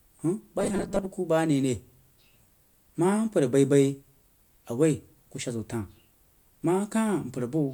huh, bayi hah rig dabba aku bək a neh re kah mpər bəg wuh ku